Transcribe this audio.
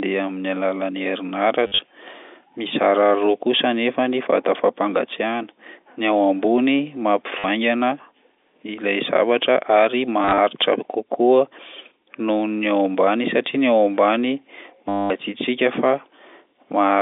mandeha amin'ny alalan'ny herinaratra; mizara roa kosa anefa ny vata fampangatsiahana: ny ao ambony mampivaingana ilay zavatra ary majaritra kokoa noho ny ao ambany satria ny ao ambany mangatsiatsiaka fa